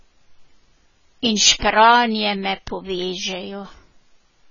in špranje me povežejo.